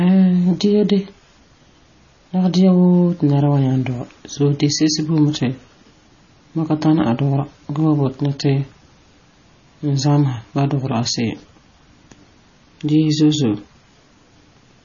Ɛɛ, dagi dia woo ti nɛra wan nyaŋɛ dugɛ. So disesi boi mɛ ti ma ka tana a dugera ge boti ni ti n zamesɛ ba n dugeri a se'em. Dia zo'e zo'e.